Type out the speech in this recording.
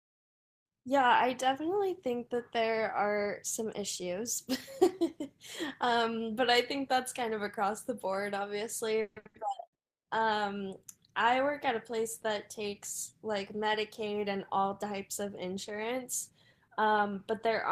Yeah, I definitely think that there are some issues. Um, but I think that's kind of across the board, obviously. But um, I work at a place that takes like Medicaid and all types of insurance. Um, but there